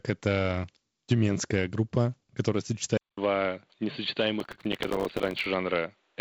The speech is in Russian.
это тюменская группа, которая сочетает два несочетаемых, как мне казалось раньше, жанра